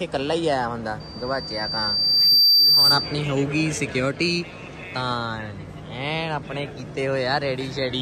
ਕੱਲਾ ਹੀ ਆਇਆ ਹੁੰਦਾ ਗਵਾਚਿਆ ਕਾਂ ਹੁਣ ਆਪਣੀ ਹੋਊਗੀ ਸਿਕਿਉਰਿਟੀ ਤਾਂ ਐਨ ਆਪਣੇ ਕੀਤੇ ਹੋਏ ਆ ਰੈਡੀ ਸ਼ੈਡੀ